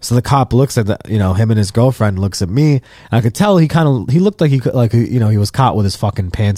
So the cop looks at the, you know him and his girlfriend looks at me, and I could tell he kind of he looked like he could, like you know he was caught with his fucking pants